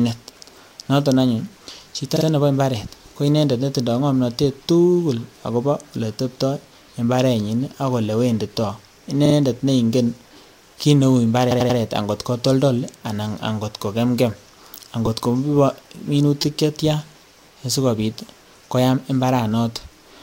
noton anyun chito nebo imbaret ko inendet ne tindo komnotet tugul akobo ole tebto imbarenyin ak ole wendito inendet ne ingen kit neuu imbaret angot ko toldol anan akot ko kemkem, ngot koibe minutik che tyan asikopit koyam imbara noton,